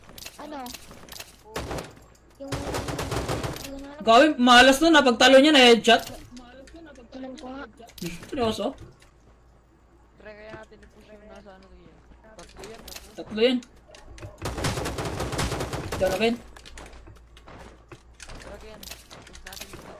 Ano? Yung... Gawin, malas nun na pagtalo niya na headshot. Malas nun na pagtalo ko nga. Seryoso? Try kaya natin i-push yung nasa ano yun. Tatlo yan. natin dito